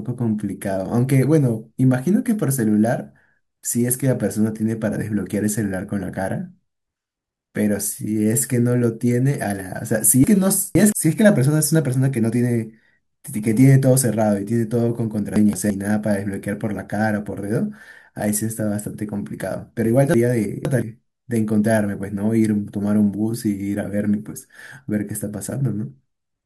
poco complicado. Aunque, bueno, imagino que por celular, si es que la persona tiene para desbloquear el celular con la cara, pero si es que no lo tiene, a la, o sea, si es que no, si es que la persona es una persona que no tiene, que tiene todo cerrado y tiene todo con contraseña y nada para desbloquear por la cara o por dedo, ahí sí está bastante complicado. Pero igual trataría de, de encontrarme, pues, ¿no? Ir, tomar un bus y ir a verme, pues, ver qué está pasando, ¿no?